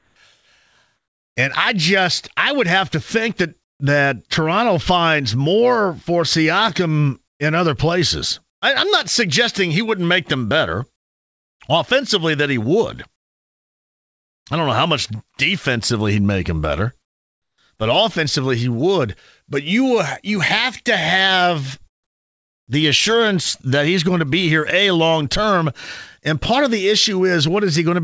And I just, I would have to think that that Toronto finds more for Siakam in other places. I, I'm not suggesting he wouldn't make them better offensively that he would. I don't know how much defensively he'd make him better, but offensively he would. But you uh, you have to have the assurance that he's going to be here a long term. And part of the issue is what is he going to